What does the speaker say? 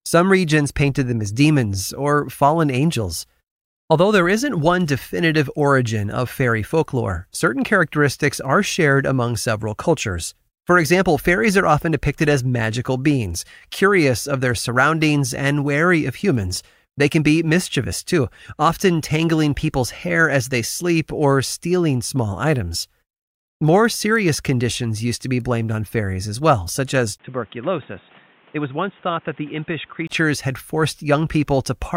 Some regions painted them as demons or fallen angels. Although there isn't one definitive origin of fairy folklore, certain characteristics are shared among several cultures. For example, fairies are often depicted as magical beings, curious of their surroundings and wary of humans. They can be mischievous too, often tangling people's hair as they sleep or stealing small items. More serious conditions used to be blamed on fairies as well, such as tuberculosis. It was once thought that the impish creatures had forced young people to party